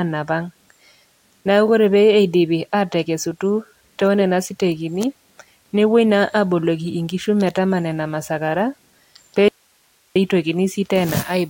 anap ang neku kore pee eidipi atekesutu tonena sitekini nepuoi naa aboloki inkishu metama nena masakara peitokini sii aipot